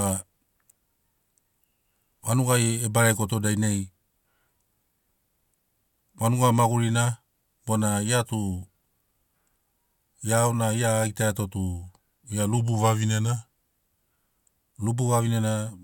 vanugai e barego dainai vanuga magurina bona gia tu gia auna gia a gitaiato tu ia rubu vavinena rubu vavinena